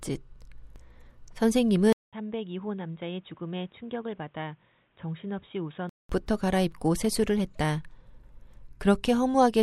선생님은 302호 남자의 죽음에 충격을 받아 정신없이 우선 옷부터 갈아입고 세수를 했다. 그렇게 허무하게